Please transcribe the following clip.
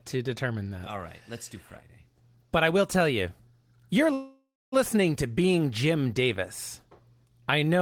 to determine that. All right, let's do Friday. But I will tell you, you're listening to Being Jim Davis. I know